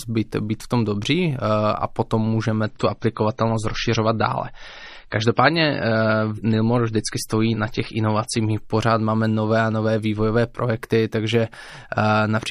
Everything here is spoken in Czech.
být, být v tom dobří a potom můžeme tu aplikovatelnost rozšiřovat dále. Každopádně eh, Nilmor vždycky stojí na těch inovacích, my pořád máme nové a nové vývojové projekty, takže eh,